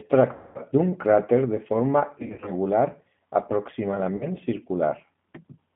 tracta d'un cràter de forma irregular, aproximadament circular.